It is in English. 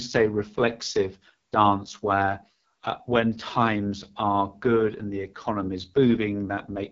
say reflexive dance where uh, when times are good and the economy is booming, that makes